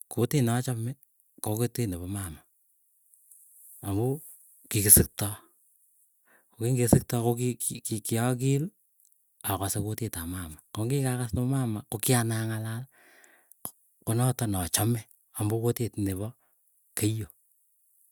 Kutit nechame ko kutit nepa mama. Amuu kigisiktoo kokingesiktoo kogingesikto koki ki kiaagil akase kurtit ap mama. Kokingyagas nepo mama kokianai ang'alal. Konoto nachame amuu kutit nepo keiyo.